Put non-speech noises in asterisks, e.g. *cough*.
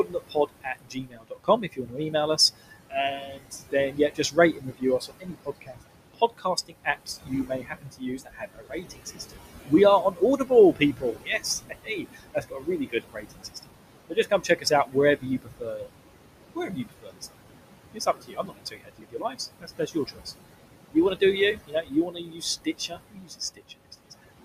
coordinatepod at gmail.com if you want to email us. And then, yeah, just rate and review us on any podcast podcasting apps that you may happen to use that have a rating system. We are on Audible, people. Yes, *laughs* hey, that's got a really good rating system. But just come check us out wherever you prefer, wherever you prefer listening to people. It's up to you. I'm not going to tell you how to live your lives. That's that's your choice you want to do you. You know, you want to use Stitcher. Who uses Stitcher these days?